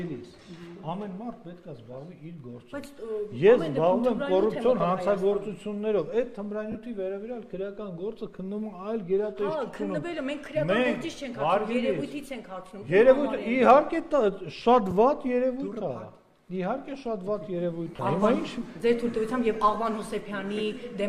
հարգելիս։ Ամեն մարդ պետք է զբաղվի իր գործով։ Ես զբաղվում եմ կոռուպցիոն հանցագործություններով։ Այդ թմրանյութի վերաբերյալ քրեական գործը քննում այլ գերատեսչությունում։ Հա, քննվելը մենք քրեական գործից չենք հարցնում, երևույթից ենք հարցնում։ Երևույթը իհարկե շատ ված երևույթ է։ Իհարկե շատ ված երևույթ է։ Հիմա ինչ ձեր թույլտվությամբ եւ Աղվան Հովսեփյանի դեմ